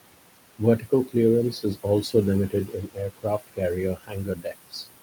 Vertical clearance is also limited in aircraft carrier hangar decks.